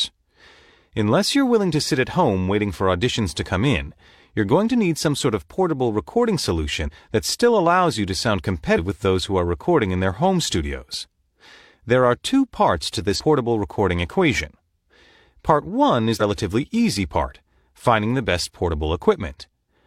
Unless you're willing to sit at home waiting for auditions to come in, you're going to need some sort of portable recording solution that still allows you to sound competitive with those who are recording in their home studios. There are two parts to this portable recording equation. Part 1 is relatively easy part, finding the best portable equipment.